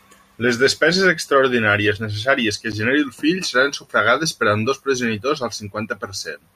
Les despeses extraordinàries necessàries que genere el fill seran sufragades per ambdós progenitors al cinquanta per cent.